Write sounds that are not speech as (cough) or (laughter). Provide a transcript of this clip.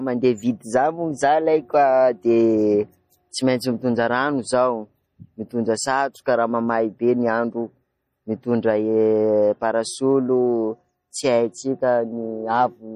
mande vity zany moa zaho ley koa de tsy maintsy mitondra rano zaho, mitondra satroka raha mamay be ny andro, mitondra e' (hesitation) parasolo tsy haitsika ny afo-